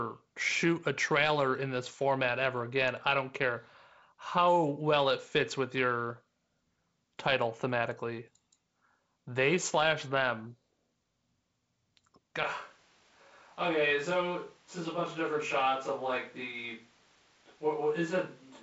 shoot a trailer in this format ever again. I don't care how well it fits with your title thematically. They slash them. God. Okay, so it's just a bunch of different shots of like the. What, what is it? Mm-hmm.